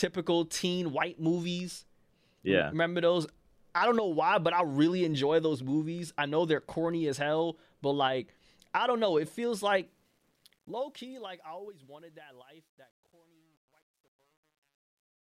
typical teen white movies? Yeah. Remember those? I don't know why, but I really enjoy those movies. I know they're corny as hell, but like, I don't know. It feels like low key, like I always wanted that life, that corny white suburban ass life,